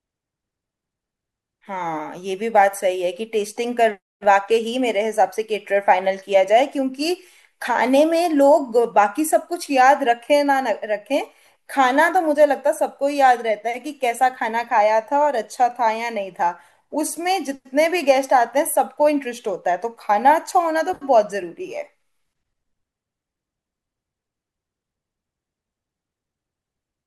हाँ ये भी बात सही है कि टेस्टिंग करवा के ही मेरे हिसाब से केटरर फाइनल किया जाए क्योंकि खाने में लोग बाकी सब कुछ याद रखें ना न- रखें खाना तो मुझे लगता है सबको ही याद रहता है कि कैसा खाना खाया था और अच्छा था या नहीं था उसमें जितने भी गेस्ट आते हैं सबको इंटरेस्ट होता है तो खाना अच्छा होना तो बहुत जरूरी है